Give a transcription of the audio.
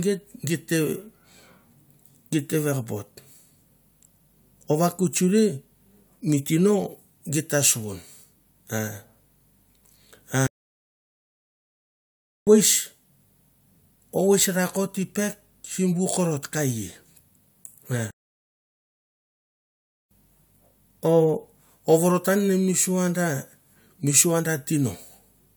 get geta watapot mi tino geta sun a wais o wais rakot i pek bu kovot kawe ma o ovovot ne mi suada mi sua da tino